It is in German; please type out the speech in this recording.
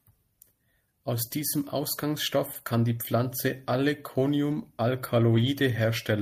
Aus diesem Ausgangsstoff kann die Pflanze alle Conium-Alkaloide herstellen.